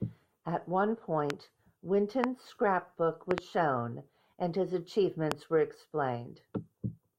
At one point, Winton's scrapbook was shown and his achievements were explained.